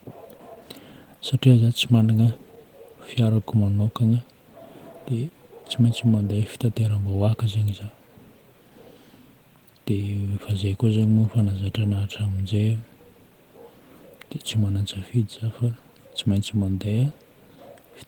Satria za tsy magnana fiarako manokagna dia tsy maintsy mandeha fitateram-bahoaka zagny za. Dia efa zay koa zagny moa efa nahazatra anahy hatramin'izay dia tsy magnan-tsafidy za fa tsy maintsy mandeha